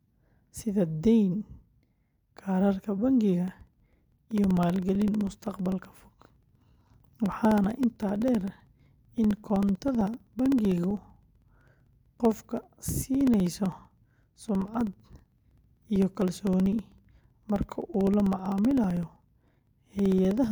sida deyn, kaararka bangiga, iyo maalgelin mustaqbalka fog, waxaana intaa dheer in koontada bangigu qofka siinayso sumcad iyo kalsooni marka uu la macaamilayo hay’adaha